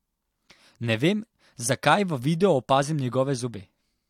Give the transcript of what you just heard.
Ne vem, zakaj v videu opazim njegove zobe.